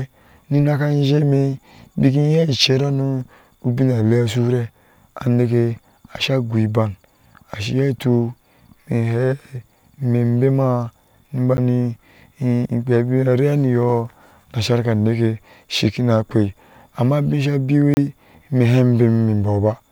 ni knaka azeme biki iya icer hano ubiŋ aleea shu rɛɛ, aneke asha gui ibaŋ asho iyo ituke me hee ime imbema ni bani in kpea abiŋ rareniyo nashan ka neke din kina kpei, ama abiŋ sha biwo, ime haa bemime mbo baa,